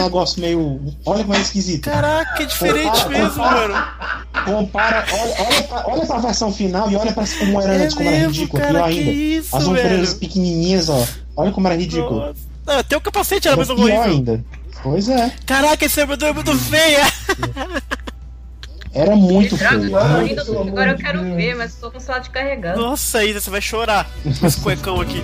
negócio meio. Olha como é esquisito. Caraca, é diferente compara, mesmo, compara, mano. Compara, olha, olha, pra, olha pra versão final e olha pra como era é antes, como mesmo, era ridículo. Cara, ainda. Isso, as ombreiras velho. pequenininhas, ó. Olha como era ridículo. Não, ah, até o capacete era, era mais horrível. ainda. Pois é. Caraca, esse armadura é muito feio. É. Era muito feio. Agora eu quero ver, mas tô com o celular de carregando. Nossa, Isa, você vai chorar esse cuecão aqui.